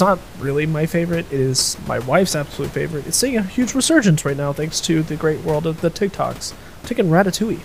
not really my favorite. It is my wife's absolute favorite. It's seeing a huge resurgence right now thanks to the great world of the TikToks. taking Ratatouille.